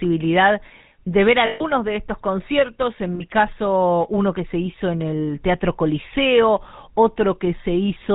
posibilidad de ver algunos de estos conciertos, en caso uno que se hizo en el Teatro Coliseo, otro que se hizo